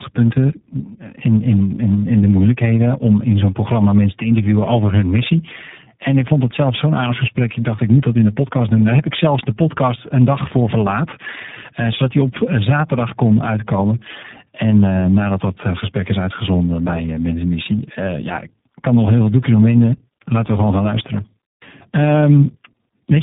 hoogtepunten en, en, en, en de moeilijkheden om in zo'n programma mensen te interviewen over hun missie. En ik vond dat zelf zo'n aardig gesprek. Ik dacht, ik moet dat in de podcast doen. Daar heb ik zelfs de podcast een dag voor verlaat. zodat die op zaterdag kon uitkomen. En nadat dat gesprek is uitgezonden bij uh, Mensenmissie. ja, ik kan nog heel veel doekjes omwinden. Laten we gewoon gaan luisteren. Ehm, Weet